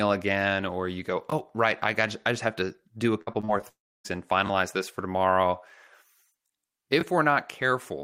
again, or you go, "Oh, right, I got, I just have to do a couple more and finalize this for tomorrow." If we're not careful,